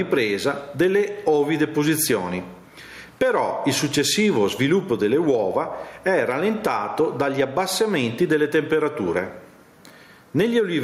ripresa delle ovideposizioni. Però il successivo sviluppo delle uova è rallentato dagli abbassamenti delle temperature. Negli